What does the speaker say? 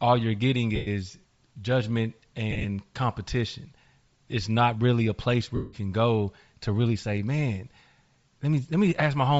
all you're getting is judgment and competition. It's not really a place where can go to really say, man, let me let me ask my homies,